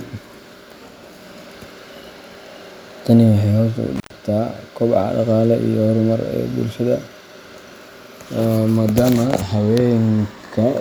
waxay hoos u dhigtaa koboca dhaqaale iyo horumar ee bulshada, maadaama haweenka